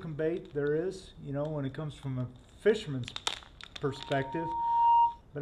looking bait there is. You know, when it comes from a fisherman's perspective. But